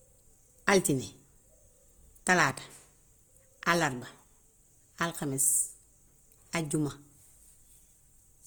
Altine, talaata, allarba, alxames, ajjuma,